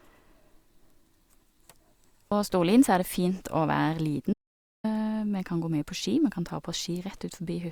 Storlien så er det fint å være liten, vi kan gå mye på ski, vi kan ta på oss ski rett utforbi